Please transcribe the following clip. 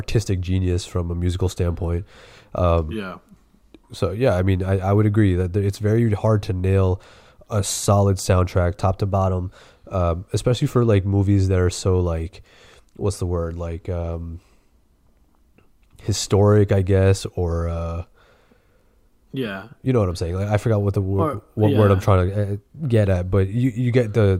artistic genius from a musical standpoint. Um, yeah. So yeah, I mean, I, I would agree that it's very hard to nail a solid soundtrack top to bottom, um, especially for like movies that are so like, what's the word like. Um, historic, I guess, or uh, yeah, you know what I'm saying. Like I forgot what the word, or, what yeah. word I'm trying to uh, get at, but you you get the